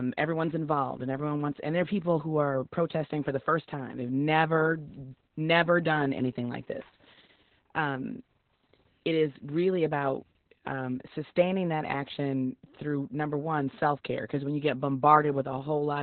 everyone's involved and everyone wants and there are people who are protesting for the first time they've never never done anything like this um, it is really about um, sustaining that action through number one self-care because when you get bombarded with a whole lot